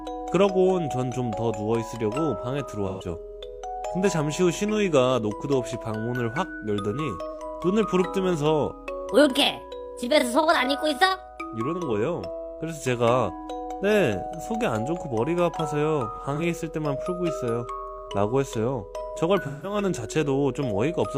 그러곤 전 좀 더 누워있으려고 방에 들어왔죠. 근데 잠시 후 신우이가 노크도 없이 방문을 확 열더니 눈을 부릅뜨면서 올게! 집에서 속옷 안 입고 있어? 이러는 거예요. 그래서 제가 네, 속이 안 좋고 머리가 아파서요. 방에 있을 때만 풀고 있어요. 라고 했어요. 저걸 변명하는 자체도 좀 어이가